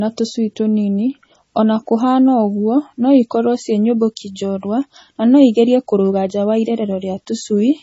na tũcui tũnini, o na kũhana ũguo, no ĩkorwo ciĩ nyũmbũki njorua na no igeria kũrũga nja wa irerero rĩa tũcui